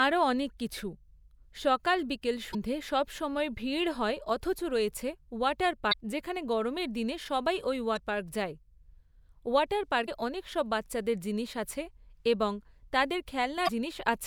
আরো অনেক কিছু সকাল বিকেল সন্ধ্যে সবসময় ভিড়ই হয় অথচ রয়েছে ওয়াটার পার্ক যেখানে গরমের দিনে সবাই এই ওয়াটার পার্ক যায় ওয়াটার পার্কে অনেক সব বাচ্চাদের জিনিস আছে এবং তাদের খেলনার জিনিস আছে